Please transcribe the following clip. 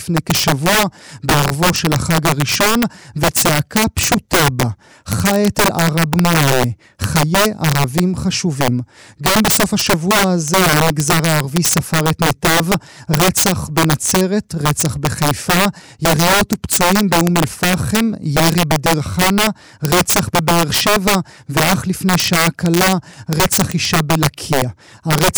לפני כשבוע בערבו של החג הראשון, וצעקה פשוטה בה: את אל ערב מועמה, חיי ערבים חשובים. גם בסוף השבוע הזה המגזר הערבי ספר את מיטב, רצח בנצרת, רצח בחיפה, יריות ופצועים באום אל-פחם, ירי בדיר חנה, רצח בבאר שבע, ואך לפני שעה קלה, רצח אישה בלקיה. הרצח